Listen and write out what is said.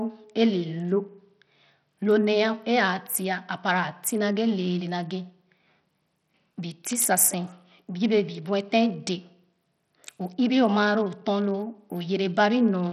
ele ló nee a ti'a para ti naghe leele naghe bi ti sen yebe bii buete de o ibi lo maaho o tom loo o yere